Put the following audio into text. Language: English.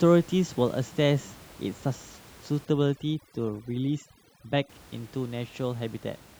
authorities will assess its suitability to released back into natural habitat